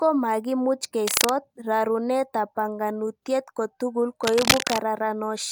ko makimuch keisot, rarunetab banganutiet kotugul koibu kararanoshek